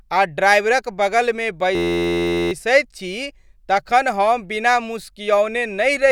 आ ड्राइवरक बगलमे बैसैत छी तखन हम बिना मुसुकिआने नहि